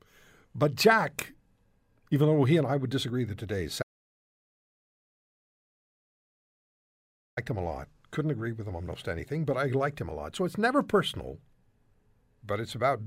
But Jack, even though he and I would disagree that today is liked him a lot. Couldn't agree with him on most anything, but I liked him a lot. So it's never personal, but it's about